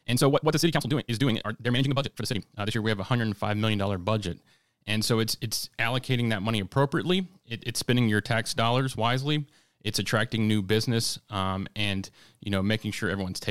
And so what, what the city council doing is doing are they're managing the budget for the city. Uh, this year we have a $105 million budget. And so it's, it's allocating that money appropriately, it, it's spending your tax dollars wisely, it's attracting new business um, and you know making sure everyone's